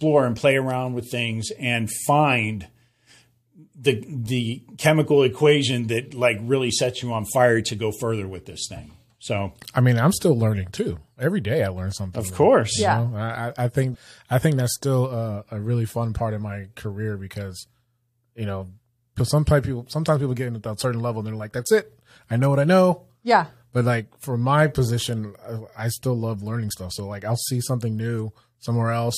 explore and play around with things and find the the chemical equation that like really sets you on fire to go further with this thing. So I mean, I'm still learning too. Every day I learn something. Of course, yeah. I I think I think that's still a, a really fun part of my career because you know some people sometimes people get into a certain level and they're like, that's it. I know what I know. Yeah. But like for my position, I still love learning stuff. So like I'll see something new somewhere else